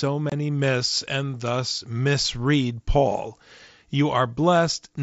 many miss and thus misread Paul. You are blessed